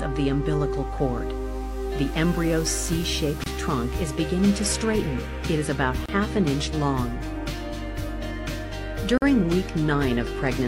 of the umbilical cord. The embryo's C-shaped trunk is beginning to straighten. It is about half an inch long. During week 9 of pregnancy,